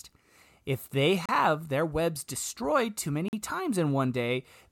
If they have their webs destroyed too many times in one day,